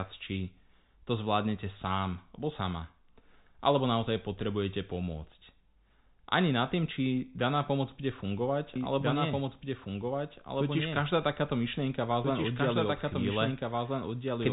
či to zvládnete sám alebo sama. Alebo naozaj potrebujete pomôcť. Ani nad tým, či daná pomoc bude fungovať alebo nie. Totiž každá takáto myšlienka vás len oddialuje od chvíle, kedy